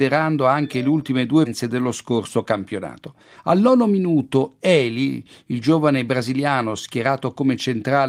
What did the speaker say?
considerando anche le ultime due presenze dello scorso campionato. Al nono minuto Eli, il giovane brasiliano schierato come centrale